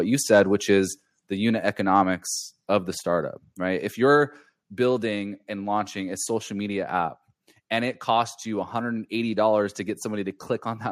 you said, which is the unit economics of the startup, right? If you're building and launching a social media app and it costs you $180 to get somebody to click on that